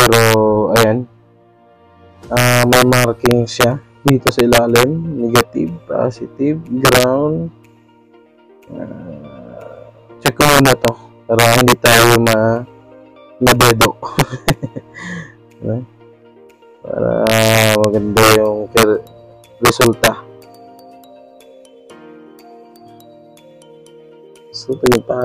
pero ayan uh, may marking siya dito sa ilalim negative, positive, ground uh, check ko muna to para hindi tayo ma madedo para maganda yung resulta so ito yung